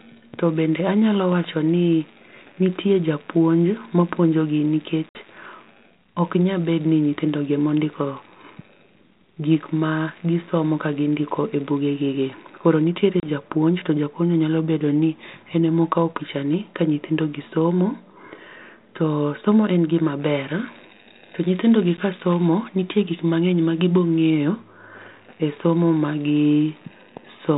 o bende anyalo wacho ni nitie japuonj mapuonjogi nikech ok nyal bet ni nyithindogi ema ondiko gik magisomo ka gindiko ebuge gigi. Koro nitiere japuonj to japuonjno nyalo bedoni en ema okawo pichani ka nyithindogi somo. To somo en gima ber to nyithindo gi kasomo to nitie gik mang'eny magibiro ng'eyo e somo magis